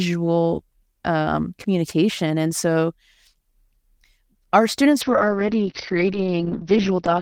visual um, communication. And so our students were already creating visual